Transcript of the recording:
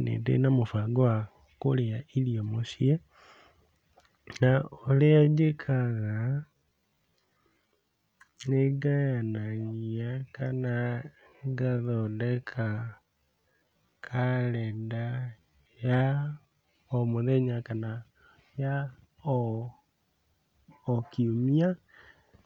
nĩndĩ na mũbango wa kũrĩa irio mũciĩ, na ũrĩa njĩkaga nĩ ngayanagia kana ngathondeka karendaya o mũthenya kana ya o kiumia,